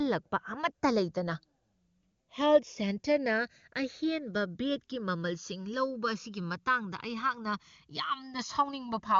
ꯈꯪꯍꯜꯂꯛꯄ ꯑꯃꯠꯇ ꯂꯩꯇꯅ ꯍꯦꯜꯊ ꯁꯦꯟꯇꯔꯅ ꯑꯍꯦꯟꯕ ꯕꯦꯗꯀꯤ ꯃꯃꯜꯁꯤꯡ ꯂꯧꯕ ꯑꯁꯤꯒꯤ ꯃꯇꯥꯡꯗ ꯑꯩꯍꯥꯛꯅ ꯌꯥꯝꯅ ꯁꯥꯎꯅꯤꯡꯕ